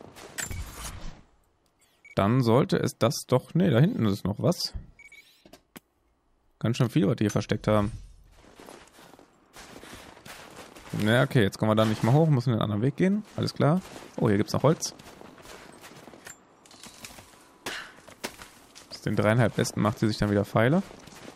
Dann sollte es das doch... Ne, da hinten ist noch was. Ganz schön viel, was die hier versteckt haben. Na, okay, jetzt kommen wir da nicht mal hoch, müssen den anderen Weg gehen. Alles klar. Oh, hier gibt es noch Holz. Aus den dreieinhalb Besten macht sie sich dann wieder Pfeile.